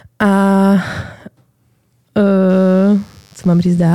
A uh, co mám říct dál?